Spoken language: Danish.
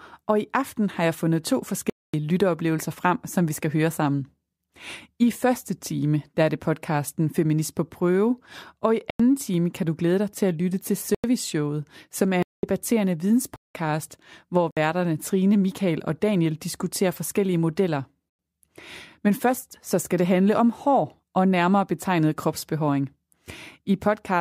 og i aften har jeg fundet to forskellige lytteoplevelser frem, som vi skal høre sammen. I første time, der er det podcasten Feminist på prøve, og i anden time kan du glæde dig til at lytte til Serviceshowet, som er debatterende videnspodcast, hvor værterne Trine, Michael og Daniel diskuterer forskellige modeller. Men først så skal det handle om hår og nærmere betegnet kropsbehåring. I podcasten